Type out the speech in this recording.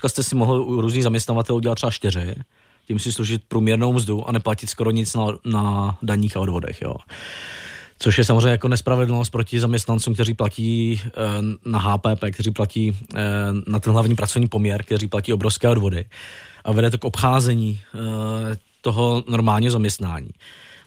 jste si mohli u různých zaměstnavatelů dělat třeba čtyři, tím si služit průměrnou mzdu a neplatit skoro nic na, na daních a odvodech. Jo. Což je samozřejmě jako nespravedlnost proti zaměstnancům, kteří platí e, na HPP, kteří platí e, na ten hlavní pracovní poměr, kteří platí obrovské odvody. A vede to k obcházení e, toho normálně zaměstnání.